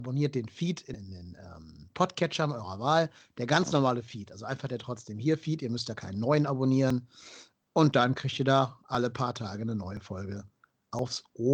abonniert den Feed in in den ähm, Podcatchern eurer Wahl. Der ganz normale Feed. Also einfach der trotzdem hier Feed. Ihr müsst ja keinen neuen abonnieren. Und dann kriegt ihr da alle paar Tage eine neue Folge aufs